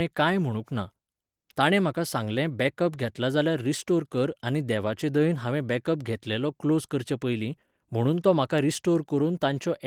कांय म्हणूंक ना. ताणें म्हाका सांगलें बॅकअप घेतला जाल्यार रिस्टोर कर आनी देवाचे दयेन हांवें बॅकअप घेतलेलो क्लोज करचे पयलीं, म्हणून तो म्हाका रिस्टोर करून तांच्यो